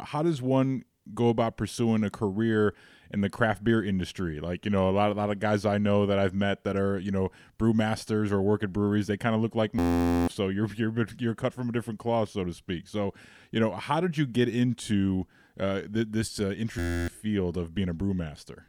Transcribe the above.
how does one go about pursuing a career in the craft beer industry. Like, you know, a lot a lot of guys I know that I've met that are, you know, brewmasters or work at breweries, they kind of look like So you're you're you're cut from a different cloth, so to speak. So, you know, how did you get into uh, th- this uh, interesting field of being a brewmaster?